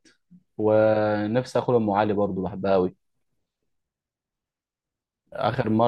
ونفسي اكل ام علي برضو بحبها قوي اخر مره